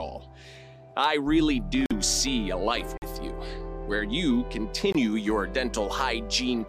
all. I really do see a life with you, where you continue your dental hygiene